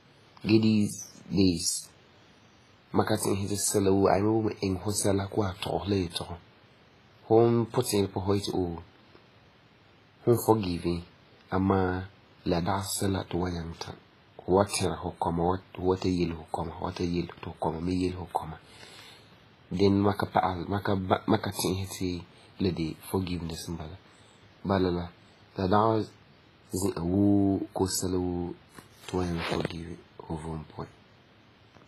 Fum puti'irɛ puan, fu wa yeti ooh fum forgive e amaa la dagi sɛla ti fu wa nyaŋɛ tam. Bala, la dagi zi'an woo koo sɛla woo ti fu wa nyaŋɛ forgive fu vom puan.